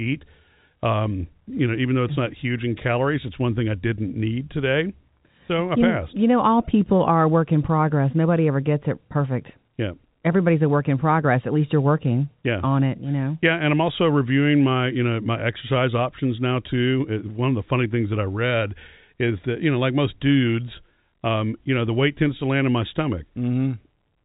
eat. Um, you know, even though it's not huge in calories, it's one thing I didn't need today. So I you passed. Know, you know, all people are a work in progress. Nobody ever gets it perfect. Yeah. Everybody's a work in progress. At least you're working yeah. on it, you know. Yeah, and I'm also reviewing my, you know, my exercise options now too. It, uh, one of the funny things that I read is that, you know, like most dudes, um, you know, the weight tends to land in my stomach. Mm-hmm